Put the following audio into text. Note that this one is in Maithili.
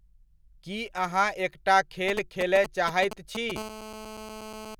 की अहाँ एकटा खेल खेलय चाहैत छी?